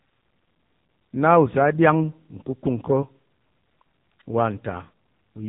na uzo a ɗyang nkukung ka̱. Wanta